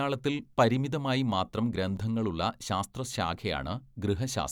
മലയാളത്തിൽ പരിമിതമായി മാത്രം ഗ്രന്ഥങ്ങളുള്ള ശാസ്ത്രശാഖയാണ് ഗൃഹശാസ്ത്രം.